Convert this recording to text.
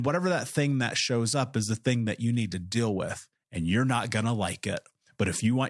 whatever that thing that shows up is the thing that you need to deal with, and you're not going to like it. But if you want